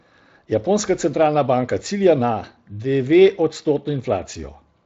Japonska centralna banka cilja na dveodstotno inflacijo.